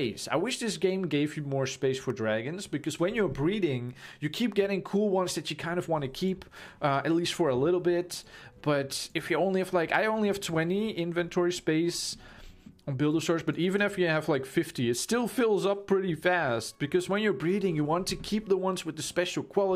I wish this game gave you more space for dragons, because when you're breeding, you keep getting cool ones that you kind of want to keep, uh, at least for a little bit. But if you only have like, I only have 20 in inventory space on Buildosaurus, but even if you have like 50, it still fills up pretty fast because when you're breeding, you want to keep the ones with the special